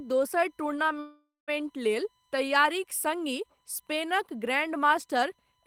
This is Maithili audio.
दोसर टूर्नामेण्ट लेल तैयारीक सङ्गी, स्पेनक ग्रैण्डमास्टर,